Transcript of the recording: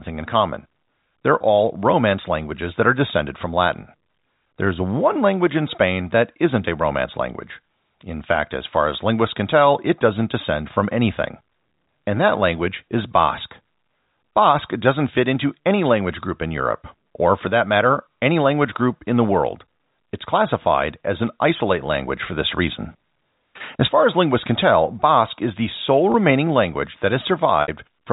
thing in common. They're all Romance languages that are descended from Latin. There's one language in Spain that isn't a Romance language. In fact, as far as linguists can tell, it doesn't descend from anything. And that language is Basque. Basque doesn't fit into any language group in Europe, or for that matter, any language group in the world, it's classified as an isolate language for this reason. As far as linguists can tell, Basque is the sole remaining language that has survived from